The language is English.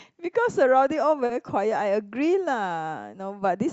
because surrounding all very quiet I agree lah no but this